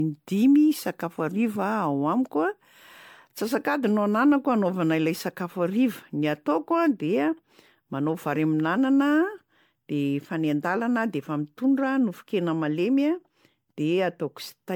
dimy hisakafo hariva ao amiko a, antsasak'adiny no ananako anaovana ilay sakafo hariva, ny ataoko a dia manao vary amin'anana aho, de efa any an-dàlana aho de efa mitondra nofon-kena malemy a de ataoko stea-